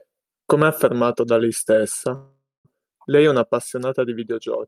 Come affermato da lei stessa, lei è una appassionata di videogiochi.